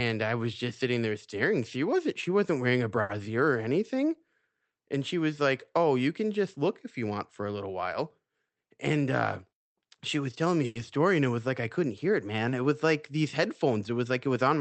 and I was just sitting there staring. She wasn't she wasn't wearing a brassiere or anything, and she was like, "Oh, you can just look if you want for a little while," and uh, she was telling me a story and it was like I couldn't hear it, man. It was like these headphones. It was like it was on